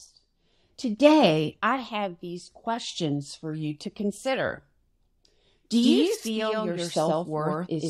Today, I have these questions for you to consider. Do you feel your self worth is